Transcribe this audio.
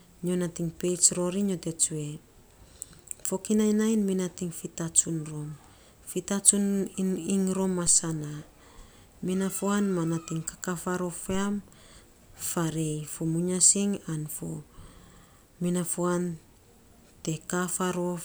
Nyo natiny peits rori, nyo te tsue fokinai nainy mi natiny fifatsuts rom fitatsun iny iny rom a sana, a mi na fuan ma natiny kaa faarof yam faarei fo muasiny an mi na fuan te kaa faarof yam